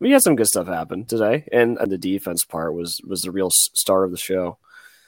we had some good stuff happen today, and I and the defense part was was the real star of the show.